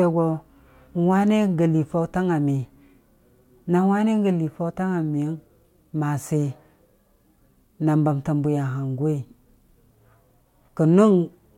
go u'wane ga lii faʊtang a mi, na wane ga lii faʊtang a miyəng, masi na bəmtən bwiya hangʊwi, kən nʊng